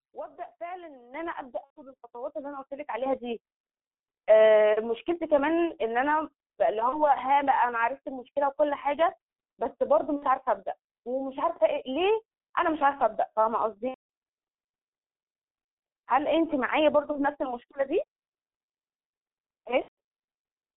وابدا فعلا ان انا ابدا اخد الخطوات اللي انا قلت لك عليها دي آه مشكلتي كمان ان انا بقى اللي هو ها بقى انا عرفت المشكله وكل حاجه بس برضو عارفه ابدا ومش عارفه إيه ليه انا مش عارفه ابدا فاهمه قصدي هل انت معايا برضو نفس المشكله دي ايه